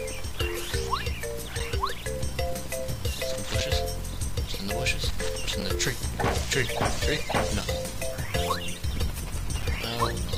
Some bushes? in the bushes? in the tree? Tree? Tree? No. Oh,